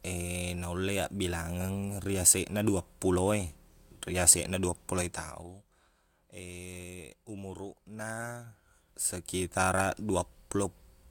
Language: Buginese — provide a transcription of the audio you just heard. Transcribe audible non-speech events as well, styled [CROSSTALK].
[HESITATION] naulle iyaq bilangeng riyaseqna duappulo e riyaseqna duappulo e tau umuruqna sekitaraq duappulo